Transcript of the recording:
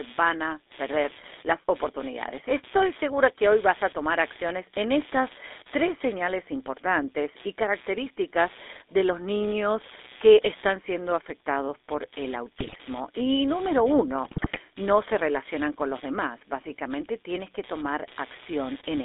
van a perder las oportunidades. Estoy segura que hoy vas a tomar acciones en estas tres señales importantes y características de los niños que están siendo afectados por el autismo. Y número uno, no se relacionan con los demás. Básicamente tienes que tomar acción en